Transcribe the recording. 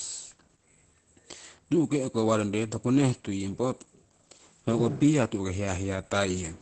tu'ki ukowaring reetoku nee tuiyong. Hoko beer tu'ki hiahia taiyong